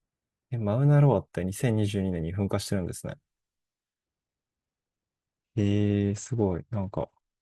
え、マウナロアって2022年にじゅうにねんに噴火してるんですね。ええすごい。なんか、